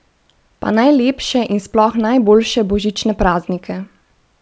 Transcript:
Pa najlepše in sploh najboljše božične praznike!